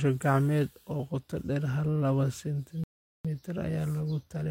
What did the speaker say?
gacmeed oo qoto dheer hal laba sentimir ayaa lagula